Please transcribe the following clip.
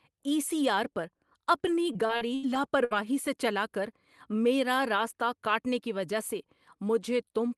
ای C R پر اپنی گاڑی لاپرواہی سے چلا کر میرا راستہ کاٹنے کی وجہ سے مجھے تم